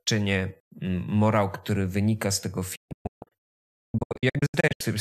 mm, morał, który wynika z tego filmu, bo jakby zdajesz sobie